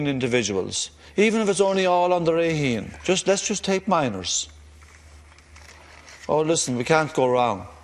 individuals, even if it's only all under 18. Just, let's just take minors. Oh, listen, we can't go wrong